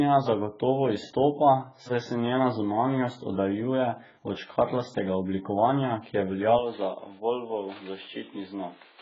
zagotovo izstopa, saj se njena zunanjost oddaljuje od škatlastega oblikovanja, ki je veljalo za Volvov zaščitni znak.